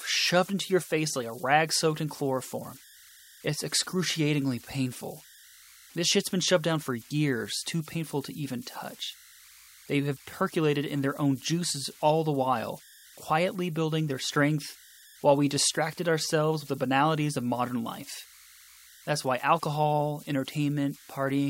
shoved into your face like a rag soaked in chloroform. It's excruciatingly painful. This shit's been shoved down for years, too painful to even touch. They have percolated in their own juices all the while, quietly building their strength while we distracted ourselves with the banalities of modern life. That's why alcohol, entertainment, partying,